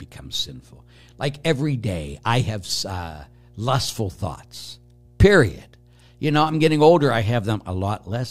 becomes sinful. Like every day, I have uh, lustful thoughts, period. You know, I'm getting older, I have them a lot less,